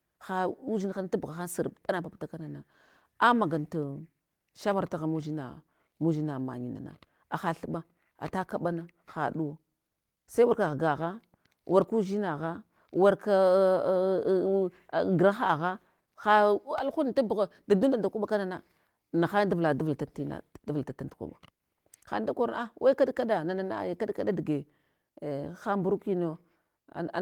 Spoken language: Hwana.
Ha udzinhana tabghahan surɓa na papta kanana, amagal tu shawara taghan mudzina mudzina manyina na haha thuɓa ata kaɓala, haɗuwo sai wurka ghagagha warku udzinagha, warka grahagya, ha alahunda tabugha dadunda nda kwaɓa kanana, nahanye davula davula tatina davulata tal tukwaɓa, ahadal da korna a wa kaɗ, kaɗ na nana kaɗ kaɗa dvge, a ha mburukinuwo, an ana